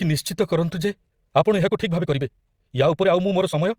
ନିଶ୍ଚିତ କରନ୍ତୁ ଯେ ଆପଣ ଏହାକୁ ଠିକ୍ ଭାବେ କରିବେ। ୟା' ଉପରେ ଆଉ ମୁଁ ମୋର ସମୟ